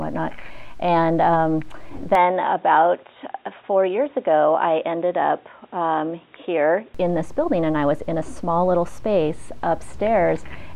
whatnot. And um, then about four years ago, I ended up um, here in this building, and I was in a small little space upstairs